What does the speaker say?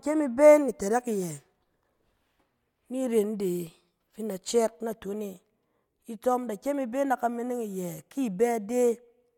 kyem ni bɛ ni tɛrɛk iyɛ, ni irèn ide fin in da cɛɛt naton ne. Itsɔm da kyem i bɛ ne kamining iyɛ ki i bɛ de,